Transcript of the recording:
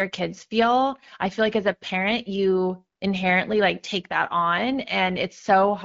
kids feel, I feel like as a parent, you inherently like take that on and it's so